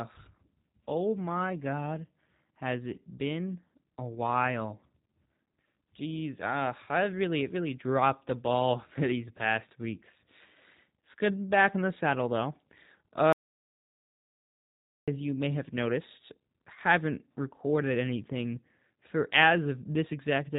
stuff. Oh my god, has it been a while? Geez, uh, ah, I really, really dropped the ball for these past weeks. It's good to be back in the saddle, though. Uh, as you may have noticed, haven't recorded anything for as of this exact day,